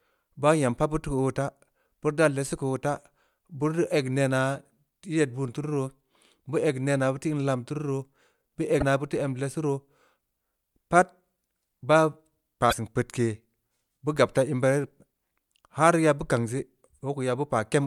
bah nyam pat beu teu keu oo tah, beu rii dan lesu keu oo taa, beuri eg nena teu yed veud tuu ruu roo, beu eg nena beu teu in lam tuu ruu roo, beu nena beu teu em lessu roo. pat bah pah seun peudke beu gabtaa in beur raa ye roo. harr! Ya bu kang je. oo beu ko ya be kem